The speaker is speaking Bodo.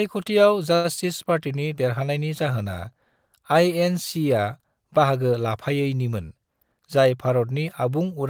बिसायख'थियाव जस्टिस पार्टीनि देरहानायनि जाहोना आइ.एन.सि.या बाहागो लाफायैनिमोन, जाय भारतनि आबुं